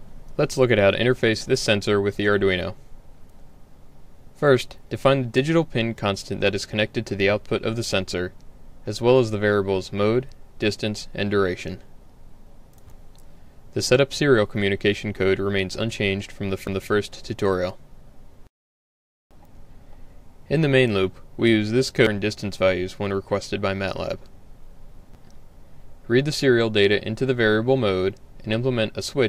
Let's look at how to interface this sensor with the Arduino. First, define the digital pin constant that is connected to the output of the sensor, as well as the variables mode, distance, and duration. The setup serial communication code remains unchanged from the first tutorial. In the main loop, we use this code return distance values when requested by MATLAB. Read the serial data into the variable mode and implement a switch